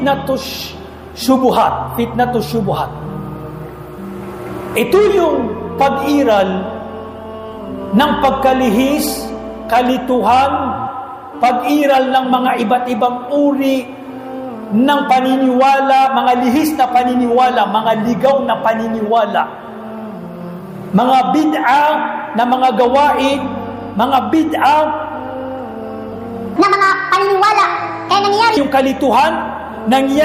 fitna to sh- shubuhat. Fitna to shubuhat. Ito yung pag-iral ng pagkalihis, kalituhan, pag-iral ng mga iba't ibang uri ng paniniwala, mga lihis na paniniwala, mga ligaw na paniniwala, mga bid'a na mga gawain, mga bid'a na mga paniniwala. Kaya nangyayari yung kalituhan, nangyayari